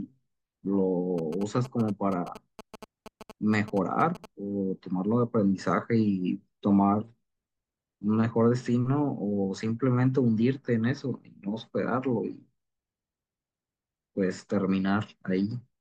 lo usas como para mejorar o tomarlo de aprendizaje y tomar un mejor destino o simplemente hundirte en eso y no superarlo y pues terminar ahí